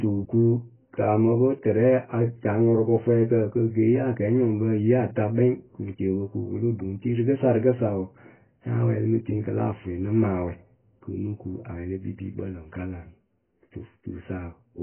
tɨ wɨ kuŋ kaa mɨ pɨ tɨrɛ a taa ŋʊrʊ kɨfwɛɛkǝ kɨ wɨ ke yee akɛɛnyɔŋpǝ eyi ata kpɛŋ kɨ pɨ ci o po kuŋ wɨlo ɖoŋtii rɨkɨsa rɨkɨsa wɔ. nyáa wɛɛlɩ teŋkɨlaafʊɩ nɨ maŋ awɛ kɨ nɨ kuŋ awɛ le kpɨkpiikpǝlǝŋwǝ kalaŋ, kɨto tuusa wɔɔ,